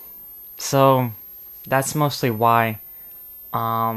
So that's mostly why. Um,